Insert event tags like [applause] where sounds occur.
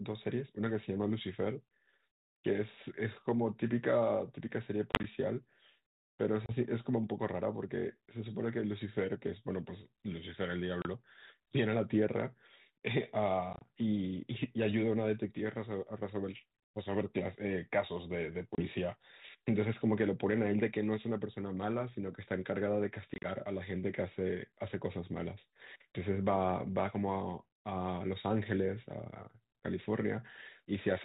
dos series, una que se llama Lucifer, que es, es como típica, típica serie policial pero es así, es como un poco rara porque se supone que Lucifer, que es, bueno, pues Lucifer el diablo, viene a la Tierra [laughs] eh, a- y, y- y ayuda a una detective a reso- a resolver, resolver clas- eh, casos de, de policía. Entonces como que lo ponen a él de que no es una persona mala, sino que está encargada de castigar a la gente que hace, hace cosas malas. Entonces va, va como a, a Los Ángeles, a California y se hace